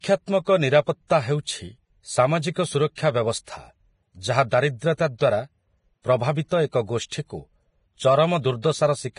ସୁରକ୍ଷାତ୍ମକ ନିରାପତ୍ତା ହେଉଛି ସାମାଜିକ ସୁରକ୍ଷା ବ୍ୟବସ୍ଥା ଯାହା ଦାରିଦ୍ରତା ଦ୍ୱାରା ପ୍ରଭାବିତ ଏକ ଗୋଷ୍ଠୀକୁ ଚରମ ଦୁର୍ଦ୍ଦଶାର ଶିକାର